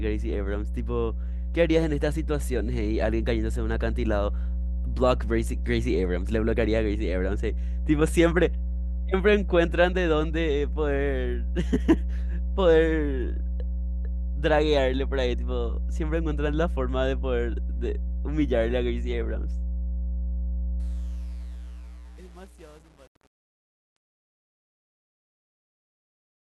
Gracie Abrams. Tipo, ¿qué harías en estas situaciones? Y alguien cayéndose de un acantilado. Block Gracie, Gracie Abrams. Le bloquearía a Gracie Abrams. eh. Tipo, siempre, siempre encuentran de dónde eh, poder, poder draguearle por ahí. Tipo, siempre encuentran la forma de poder de humillarle a Gracie Abrams. Es demasiado simpático. Tipo, eh, después decía.